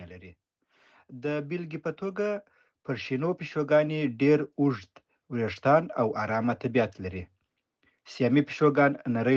لری. د بیلګی په توګه پرشینو پیشوګانی ډیر اوږده وریښتان او ارامه طبیعت لری. سیامۍ پیشوګان، ‌نری